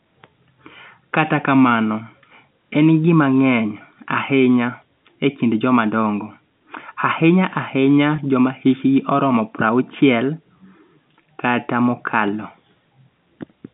Kata kamano, en gima ng�eny ahinya e kind jomadongo, ahinya-ahinya joma hikgi oromo 60 kata mokalo.